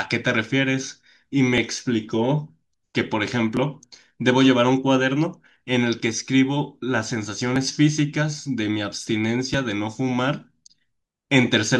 qué te refieres? Y me explicó que, por ejemplo, debo llevar un cuaderno en el que escribo las sensaciones físicas de mi abstinencia de no fumar en tercera